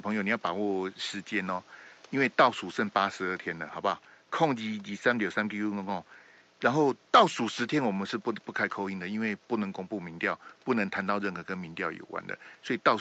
朋友，你要把握时间哦，因为倒数剩八十二天了，好不好？控制一集三九三 Q q 然后倒数十天我们是不不开扣音的，因为不能公布民调，不能谈到任何跟民调有关的，所以倒